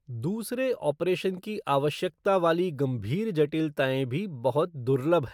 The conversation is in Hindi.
दूसरे ऑपरेशन की आवश्यकता वाली गंभीर जटिलताएँ भी बहुत दुर्लभ